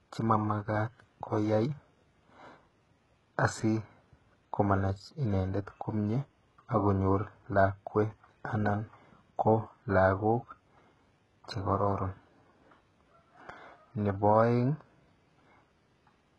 chemamakat koyai asikomanach inendet komie akonyor lakwet anan ko lagok chekororon. Nepo oeng